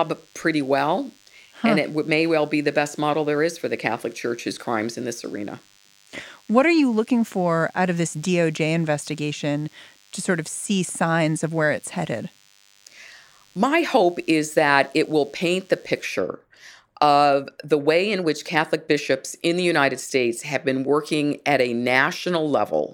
pretty well. Huh. And it may well be the best model there is for the Catholic Church's crimes in this arena. What are you looking for out of this DOJ investigation to sort of see signs of where it's headed? My hope is that it will paint the picture of the way in which Catholic bishops in the United States have been working at a national level